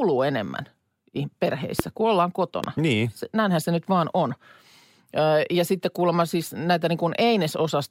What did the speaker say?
kuluu enemmän perheissä, kun ollaan kotona. Niin. Se, näinhän se nyt vaan on. Ö, ja sitten kuulemma siis näitä niin kuin einesosastoa